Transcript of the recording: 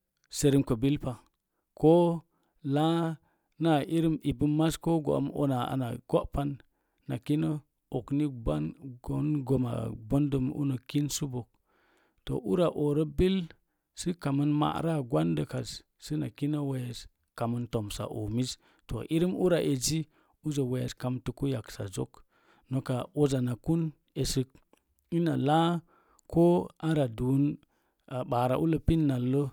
serumka bil pa ko laa naa irin ibum maz ko go'um una ana go'pan na kinə okni gwan gɓama gwandəm unə kinsəbo ura ooro bil sə kamən ma'raa gwandəkas səna kina wees kamin toomsa oomis to urin ura ezi azə wees kamtukə yaksazok noka uza na kun esək laa ko ara duun ɓara ullə pin nalləpa